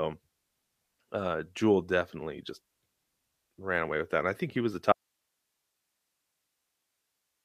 uh, Jewel definitely just ran away with that. And I think he was the top